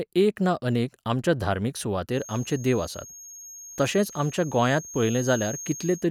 एक ना अनेक, आमच्या धार्मीक सुवातेर आमचे देव आसात. तशेंच आमच्या गोंयांत पळयलें जाल्यार कितले